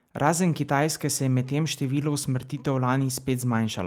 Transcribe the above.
Razen Kitajske se je medtem število usmrtitev lani spet zmanjšalo.